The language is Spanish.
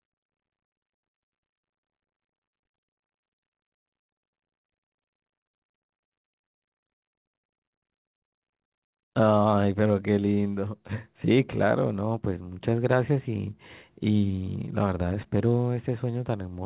Ay, pero qué lindo. Sí, claro, no, pues muchas gracias y, y la verdad espero este sueño tan hermoso